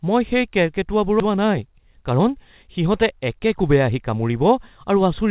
মই সেই কেৰ্কেটুৱাবোৰৰ যোৱা নাই কাৰণ সিহঁতে একেকোবে আহি কামুৰিব আৰু আঁচুৰিব